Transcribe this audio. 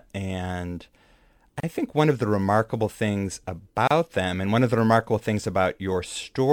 and I think one of the remarkable things about them, and one of the remarkable things about your story,